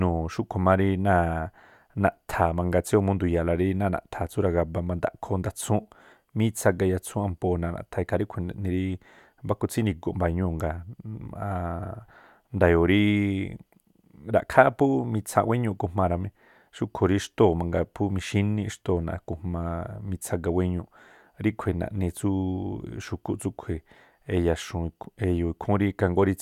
inuu̱, xúꞌkhu̱ má rí náa̱ naꞌtha̱a̱ mangaa, ngaa̱ tséyoo̱ mú ndu̱yaa̱la náa̱ rí naꞌtha̱a̱ tsú ragaba ma̱ndaꞌkhoo ndatsúúnꞌ mitsaga iyatsúúnꞌ ampóo̱ náa̱ naꞌtha̱a̱, ikhaa ríꞌkhui̱ naꞌni ríí mbáku tsíni̱gu̱ꞌ mba̱ñuu̱, ngaa̱ nda̱yo̱o̱ ríí ra̱khááꞌ phú mitsaanꞌ wéñuuꞌ ikujmaa̱ rá mí. Xúꞌkhu̱ rí xtóo̱ mangaa phú mixíní xtóo̱ nagujmaa rí tsagawéñuuꞌ. Ríꞌkhui̱ naꞌni tsúú xu̱kúꞌ tsúꞌkhui̱, eya̱xuu̱n ikhúún, e̱yo̱o̱ ikhúún rí ikhaajngóó rí